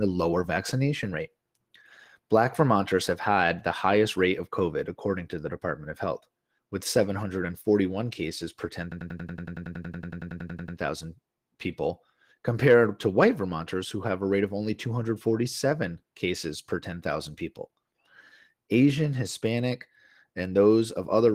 the lower vaccination rate. Black Vermonters have had the highest rate of COVID, according to the Department of Health, with 741 cases per 10,000 people, compared to white Vermonters who have a rate of only 247 cases per 10,000 people. Asian, Hispanic, and those of other